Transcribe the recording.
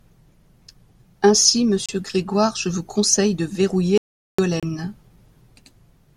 Ainsi, monsieur Grégoire, je vous conseille de verrouiller Piolaine.